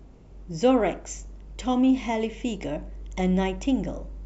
Xorex Tommy Hilfiger and Nightingale